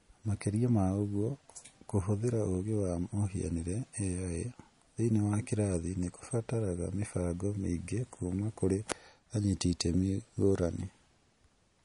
Makĩria ma ũguo, kũhũthĩra ũũgĩ wa mũhianĩre(AI) thĩinĩ wa kĩrathi nĩ kũbataraga mĩbango mĩingĩ kuuma kũrĩ anyiti itemi ngũrani.